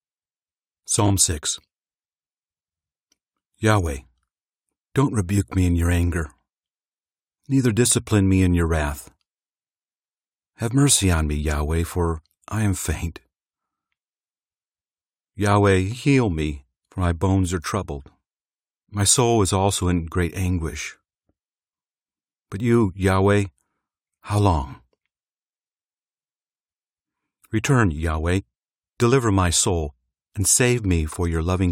Psalm 6 Yahweh, don't rebuke me in your anger, neither discipline me in your wrath. Have mercy on me, Yahweh, for I am faint. Yahweh, heal me, for my bones are troubled. My soul is also in great anguish. But you, Yahweh, how long? Return, Yahweh, deliver my soul and save me for your loving